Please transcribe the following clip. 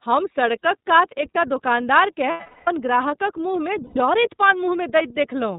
हम सड़कक कात एकटा दोकानदारकेँ अपन ग्राहकक मुँहमे जरैत पान मुँह मे दैत देखलहुँ।